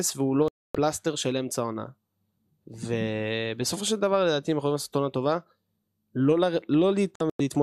והוא לא פלסטר של אמצע עונה. ובסופו של דבר לדעתי הם יכולים לעשות עונה טובה. לא, ל... לא להת, להתמודד